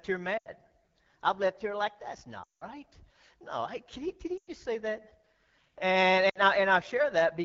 here mad. I've left here like that's not right. No, hey, did he, did he just say that? And, and, I, and I share that